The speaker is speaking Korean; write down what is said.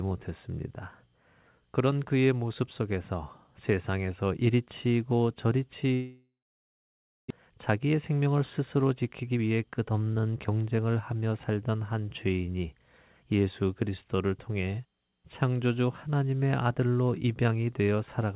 못했습니다. 그런 그의 모습 속에서 세상에서 이리 치이고 저리 치이며 자기의 생명을 스스로 지키기 위해 끝없는 경쟁을 하며 살던 한 죄인이 예수 그리스도를 통해 창조주 하나님의 아들로 입양이 되어 살아가게